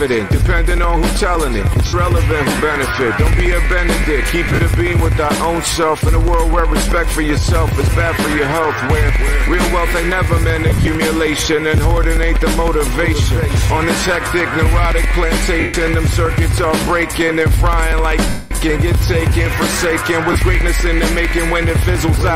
evident, depending on who's telling it. It's relevant, benefit, don't be a benedict, keep it a being with our own self. In a world where respect for yourself is bad for your health, where real wealth ain't never meant accumulation, and hoarding ain't the motivation. On this hectic, neurotic plantation, them circuits are breaking and frying like bacon. Get taken, forsaken, with greatness in the making when it fizzles out?